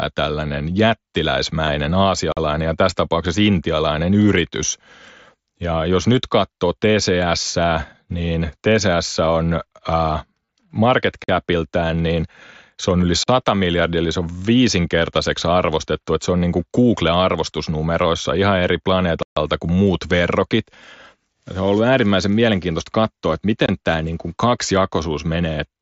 tällainen jättiläismäinen aasialainen ja tässä tapauksessa intialainen yritys. Ja jos nyt katsoo TCS, niin TCS on äh, market capiltään niin – se on yli 100 miljardia, eli se on viisinkertaiseksi arvostettu, että se on niin kuin Google-arvostusnumeroissa ihan eri planeetalta kuin muut verrokit. Se on ollut äärimmäisen mielenkiintoista katsoa, että miten tämä niin kuin kaksijakoisuus menee, että